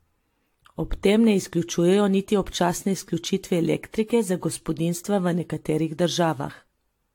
Ob tem ne izključujejo niti občasne izključitve elektrike za gospodinjstva v nekaterih državah.